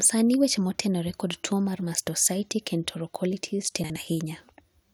sani weche motenore kod tuo mar mastocytic enterocolitis tin ahinya